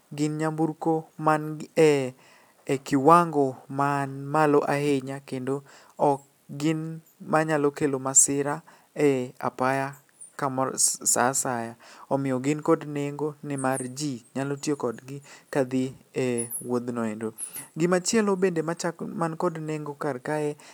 gin nyamburko man e kiwango man malo ahinya kendo ok gin ma nyalo kelo masira e apaya kamoro sa asaya. Omiyo gin kod nengo nimar ji nyalo tiyo kodgi kadhi e wuodhnoendo. Gimachielo bende machak man kod nengo kar kae